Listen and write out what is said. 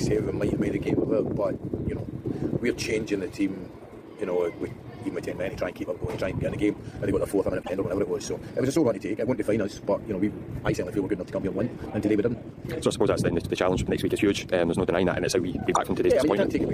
save, we might have made a game of it, but, you know, we're changing the team, you know, even with 10 men, to try and keep up going, to try and get in the game. And they got their fourth a minute end or whatever it was. So it was a sore one to take. It won't define us, but, you know, we, I certainly feel we're good enough to come here and win, and today we didn't. So I suppose that's then the, the challenge next week is huge. Um, there's no denying that, and it's how we we, back from today's yeah, disappointment. I mean, you can't take